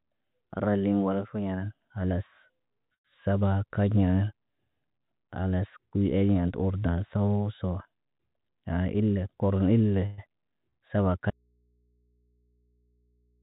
raliŋg walaf kiɲa khalas. Sabaa kaɲa khalas wi eyiɲen ti tə orda sooowa. Yaani il- lə koron il- le sawa